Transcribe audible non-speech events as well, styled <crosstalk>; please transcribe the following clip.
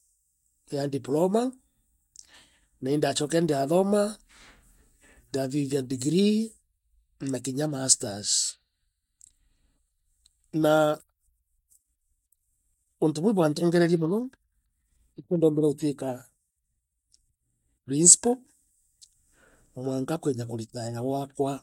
kia diploma, na indachookere ndirathoma ndathithia degree, na kinya masters. Naa <noise> untu buu ibwantongerie mono ikio ndombere utuika principal mwanka kuija kuritaya gwaakwa.